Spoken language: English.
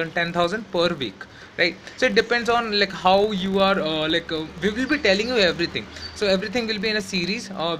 10000 1000 per week right so it depends on like how you are uh, like uh, we will be telling you everything so everything will be in a series uh,